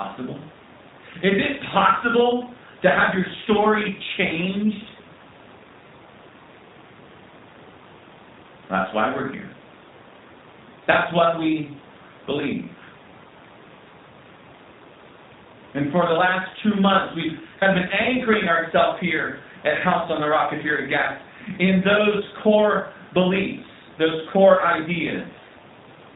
possible? Is it possible to have your story changed? Well, that's why we're here. That's what we believe. And for the last two months, we've kind of been anchoring ourselves here at House on the Rock, if you're a guest, in those core beliefs, those core ideas.